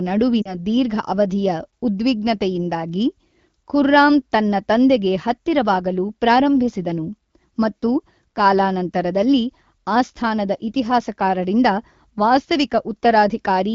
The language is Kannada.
ನಡುವಿನ ದೀರ್ಘ ಅವಧಿಯ ಉದ್ವಿಗ್ನತೆಯಿಂದಾಗಿ, ಖುರ್ರಾಮ್ ತನ್ನ ತಂದೆಗೆ ಹತ್ತಿರವಾಗಲು ಪ್ರಾರಂಭಿಸಿದನು, ಮತ್ತು ಕಾಲಾನಂತರದಲ್ಲಿ, ಆಸ್ಥಾನದ ಇತಿಹಾಸಕಾರರಿಂದ ವಾಸ್ತವಿಕ ಉತ್ತರಾಧಿಕಾರಿ